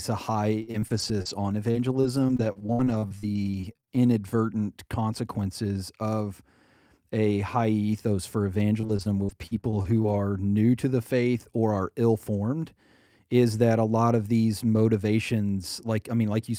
a high emphasis on evangelism that one of the inadvertent consequences of a high ethos for evangelism with people who are new to the faith or are ill formed is that a lot of these motivations like i mean like you